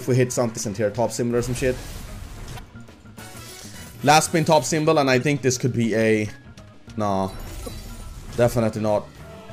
we hit something decent here. Top symbol or some shit. Last spin top symbol, and I, think this could be a... No. Definitely not.